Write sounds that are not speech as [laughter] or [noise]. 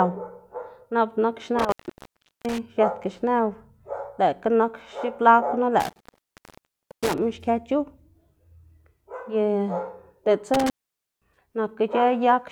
[noise] nap x̱iꞌk nak xnëw [noise] xiëtga xnëw [noise] lëꞌkga nak xiblag gunu lëꞌma xkë c̲h̲u [noise] ye diꞌltsa nak ic̲h̲ë yag